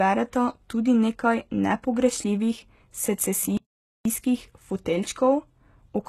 izbereta tudi nekaj nepogrešljivih secesijskih foteljčkov,